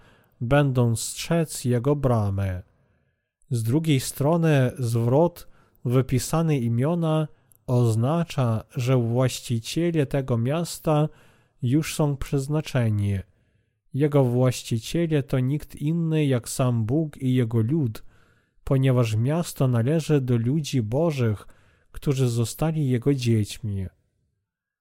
będą strzec Jego bramy. Z drugiej strony zwrot wypisany imiona oznacza, że właściciele tego miasta już są przeznaczeni. Jego właściciele to nikt inny jak sam Bóg i jego lud, ponieważ miasto należy do ludzi Bożych, którzy zostali jego dziećmi